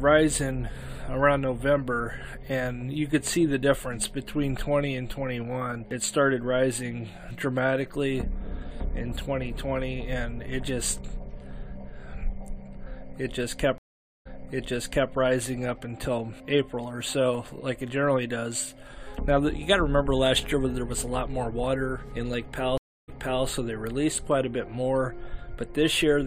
rising around November and you could see the difference between 20 and 21. It started rising dramatically in 2020 and it just it just kept rising up until April or so like it generally does now, you got to remember last year there was a lot more water in Lake Powell, so they released quite a bit more. But this year